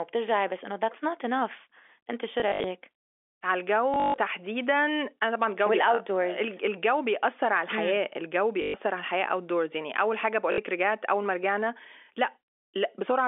بترجعي بس انه ذاتس نوت انف انت شو رايك على الجو تحديدا انا طبعا الجو والاوتدورز الجو بيأثر على الحياه الجو بيأثر على الحياه اوتدورز يعني اول حاجه بقول لك رجعت اول ما رجعنا لا لا بسرعه